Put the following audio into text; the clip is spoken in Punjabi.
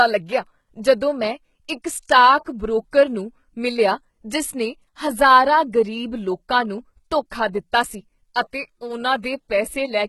ਲੱਗਿਆ ਜਦੋਂ ਮੈਂ ਇੱਕ ਸਟਾਕ ਬਰੋਕਰ ਨੂੰ ਮਿਲਿਆ ਜਿਸ ਨੇ ਹਜ਼ਾਰਾਂ ਗ਼ਰੀਬ ਲੋਕਾਂ ਨੂੰ ਧੋਖਾ ਦਿੱਤਾ ਸੀ ਅਤੇ ਉਨ੍ਹਾਂ ਦੇ ਪੈਸੇ ਲੈ